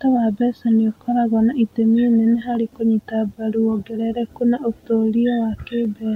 wa mbeca nĩ ũkoragwo na itemi inene harĩ kũnyita mbaru wongerereku na ũtuĩria wa kĩĩmbeca.